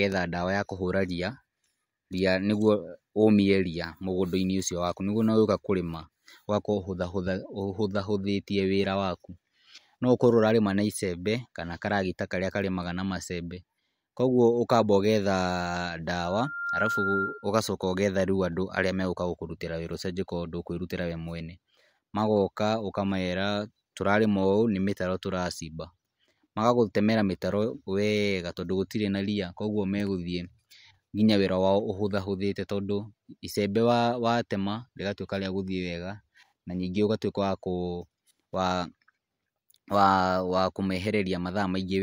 agetha ndawa ya kũhũra riya nĩguo ũmie riya mũgũndainĩ ũcio waku nĩguo ona ũgĩũka kũrĩma ũgakorwo ũhũthahũthĩtie wĩra waku. No ũkorwo ũrarĩma na icembe kana karagita karĩa karĩmaga na macembe. Koguo ũkamba ũgetha ndawa arabu ũgacoka ũgetha rĩu andũ arĩa megũka gũkũrutĩra wĩra ũcio angĩkorwo ndũkũĩrutĩra wee mwene. Magoka ũkamera tũrarĩma ũũ nĩ mĩtaro tũracimba, magagũtemera mĩtaro wega tondũ gũtirĩ na riya. Koguo megũthiĩ nginya wĩra wao ũhũthahũthĩte tondũ icembe watema rĩratuĩka rĩagũthiĩ wega na ningĩ ũgatuĩka wa kũmehereria mathaa maingĩ